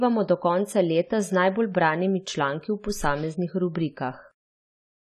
do konca leta z najbolj branimi članki v posameznih rubrikah.